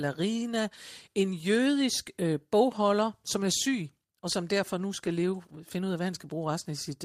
ballerina, en jødisk øh, bogholder, som er syg, og som derfor nu skal leve, finde ud af, hvad han skal bruge resten af sit